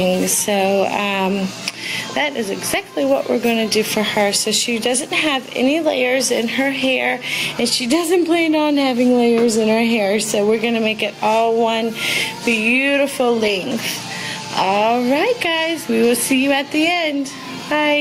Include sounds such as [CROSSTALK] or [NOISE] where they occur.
So, um, that is exactly what we're going to do for her. So she doesn't have any layers in her hair and she [LAUGHS] doesn't plan on having layers in her hair. So we're going to make it all one beautiful length. All right, guys, we will see you at the end. Bye.